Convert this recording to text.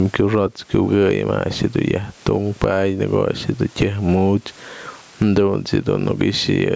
kyuxo'ots kyubëkëyë ma a'ax dun yajtu'unpadyë në ko'o a'ax dun tëjkmuch jadunt's dun nuk i'ixä